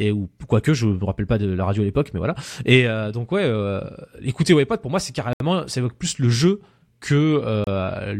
et ou que, je me rappelle pas de la radio à l'époque, mais voilà. Et donc ouais, écouter Waypod pour moi c'est carrément, ça évoque plus le jeu que la